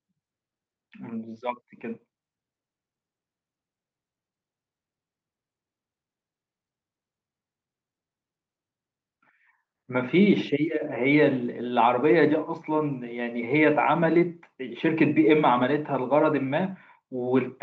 مم، بالظبط كده مفيش هي هي ال- العربية دي أصلا يعني هي اتعملت شركة بي إم عملتها لغرض ما واتعملت